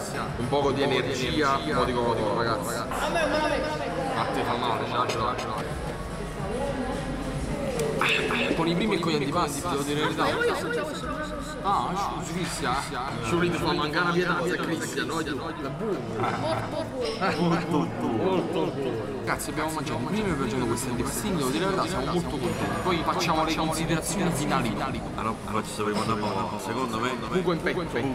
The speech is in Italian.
fissiamo. Un poco di energia, un po' di coca ragazzi. A me non me la metto. A te fa male, ce la giocare. Ah, con i primi e con gli antipasti, devo dire la ah, verità. Ma io voglio assaggiare questo, non lo so. Ah, scusi, Cristian. Ci volete fa mancare la pietanza, Cristian, no? Io. È buono. Ah. Molto buono. Eh. molto buono. Molto buono. Ragazzi, abbiamo mangiato i primi e abbiamo mangiato questi antipasti, devo dire la verità, siamo molto contenti. Poi facciamo le considerazioni finali dopo. Ah, a non faccio sapere quando andiamo avanti. Secondo me... Buco in petto.